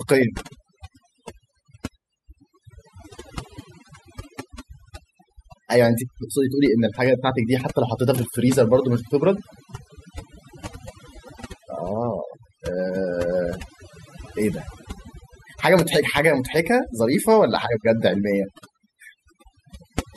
منطقيا ايوه يعني انت تقصدي تقولي ان الحاجة بتاعتك دي حتى لو حطيتها في الفريزر برضو مش بتبرد اه, آه. ايه ده حاجة مضحكة حاجة مضحكة ظريفة ولا حاجة بجد علمية